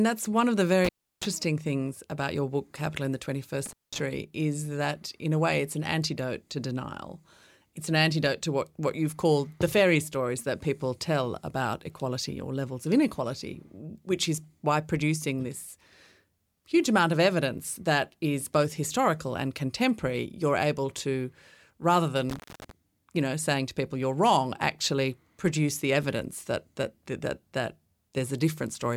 that's one of the very interesting things about your book, Capital in the 21st Century, is that in a way it's an antidote to denial it's an antidote to what, what you've called the fairy stories that people tell about equality or levels of inequality, which is why producing this huge amount of evidence that is both historical and contemporary, you're able to, rather than, you know, saying to people you're wrong, actually produce the evidence that that that that, that there's a different story